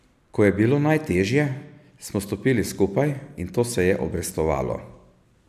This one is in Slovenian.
Ko je bilo najtežje, smo stopili skupaj in to se je obrestovalo.